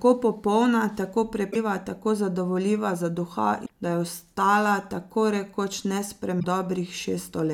popolna, tako prepričljiva, tako zadovoljiva za duha da je ostala tako rekoč nespremenjena dobrih šeststo